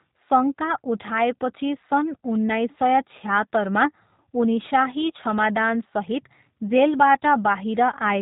शङ्का उठाएपछि सन् उन्नाइस सय छयात्तरमा उनी शाही क्षमादानसहित जेलबाट बाहिर